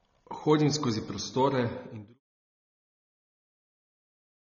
Hodim skozi prostore in drugo za drugo prižigam luči.